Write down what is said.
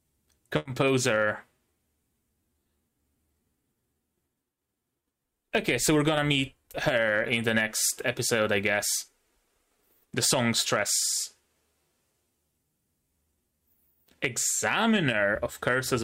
composer. Okay, so we're gonna meet her in the next episode, I guess. The songstress. Examiner of curses,